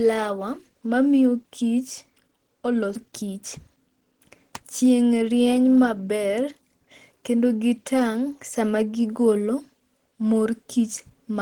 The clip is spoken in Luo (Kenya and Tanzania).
flower mamiyo kich olos kich. Chieng' rieny maber kendo gitang' sama gigolo mor kich